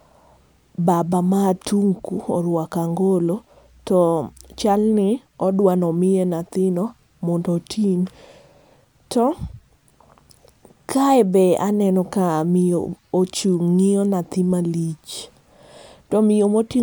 baba ma tung' ku orwako angolo. To chalni odwani omiye nyathino mondo oting'. To kae be aneno ka miyo ochung' ng'iyo nyathi malich. To miyo moting'o